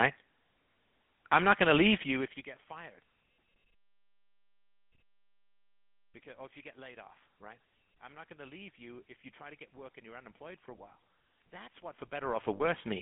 right? I'm not going to leave you if you get fired. Because or if you get laid off, right? I'm not going to leave you if you try to get work and you're unemployed for a while. That's what for better or for worse